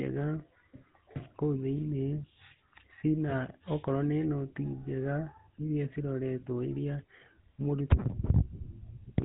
njega kũu thĩiniĩ, cina okorwo nĩ nũti njega irĩa ciroretwo irĩa mũrutwo angĩhũthĩa na ahĩtũke